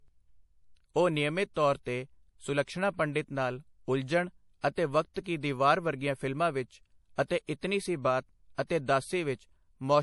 ਉਹ ਨਿਯਮਿਤ ਤੌਰ 'ਤੇ ਸੁਲਕਸ਼ਨਾ ਪੰਡਿਤ ਨਾਲ 'ਉਲਝਣ' ਅਤੇ 'ਵਕਤ ਕੀ ਦੀਵਾਰ' ਵਰਗੀਆਂ ਫਿਲਮਾਂ ਵਿੱਚ ਅਤੇ 'ਇਤਨੀ ਸੀ ਬਾਤ' ਅਤੇ 'ਦਾਸੀ' ਵਿੱਚ